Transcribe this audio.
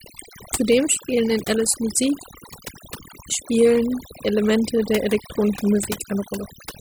Zudem spielen in Ellis´ Musik spielen Elemente der elektronischen Musik eine Rolle.